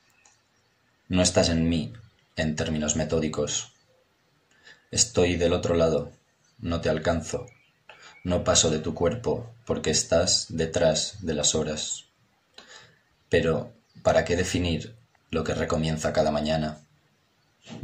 No estás en mí, en términos metódicos. Estoy del otro lado, no te alcanzo. No paso de tu cuerpo porque estás detrás de las horas. Pero, ¿para qué definir lo que recomienza cada mañana?